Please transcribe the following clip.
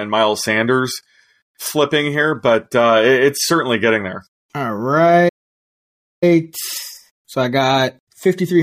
and Miles Sanders flipping here, but uh, it, it's certainly getting there. All right. So I got 5,300